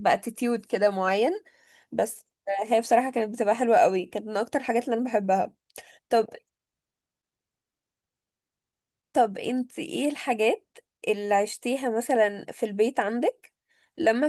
باتيتيود كده معين بس هي بصراحه كانت بتبقى حلوه قوي كانت من اكتر الحاجات اللي انا بحبها طب طب انت ايه الحاجات اللي عشتيها مثلا في البيت عندك لما